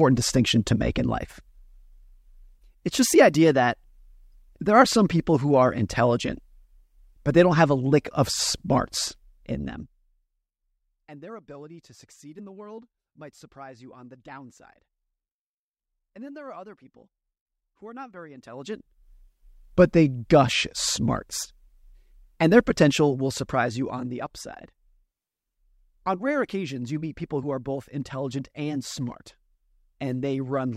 distinction to make in life. It's just the idea that there are some people who are intelligent, but they don't have a lick of smarts in them. And their ability to succeed in the world might surprise you on the downside. And then there are other people who are not very intelligent, but they gush smarts. And their potential will surprise you on the upside on rare occasions, you meet people who are both intelligent and smart, and they run